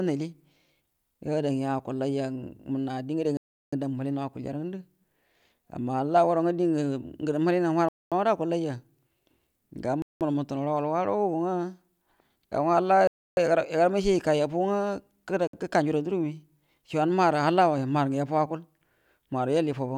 nhəlie yuo ngəa alaullayya, mənna die gəde gə damu mhəlie nau akulja ngəndu amma halla guəram ngwə dəngu gərə mhelienaw kəkə akuəllayya, ga mbal mutunaw rə awalwa guəro gungwə daw gwə hall yəgəramma yacəa yəkay yaffu ngwə gəkajju dan durgumi, gəcəa halla mahar watə nga mahar gə yaffu akuəl mahar